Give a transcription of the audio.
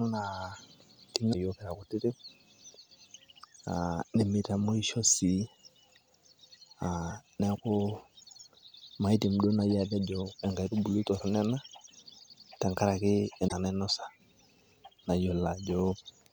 naa kinya yiok kira kutitik, ah nimitamoisho sii, ah neeku maidim duo nai atejo enkaitubului torrono ena, tenkaraki naa nainosa nayiolo ajo